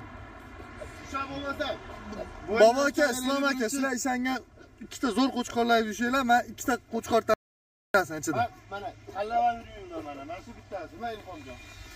ushlab bo'lmasam bobo aka islom aka sizlar ishongan ikkita zo'r qo'chqorlarni yushinglar man ikkita qo'chqor kichkinasini ichida mana tanlamay yurmayman mana mana shu bittasi mana ilhomjon